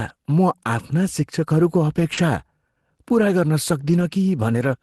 म आफ्ना शिक्षकहरूको अपेक्षा पुरा गर्न सक्दिनँ कि भनेर